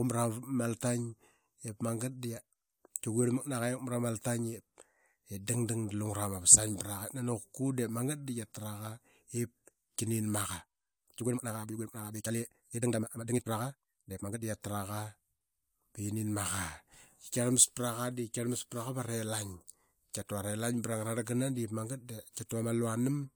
qa mra maltain da qi guirl mak naqa imak mrama altain i dang dang diungra ma vasain braqa. I naninqaka de magat de qiatraqa ip qinin maqa. Qi guirl mak naqa, ba qi guirl mak naqa be tkiale dang dama at dangit prqa de magat da qi atraqa ba qinin maqa. Qi tkarlmass praqa da qitkurl mas praqa de varelain. Qiatu arelain prangrarlang gana de magat da qi atu ama lavanam.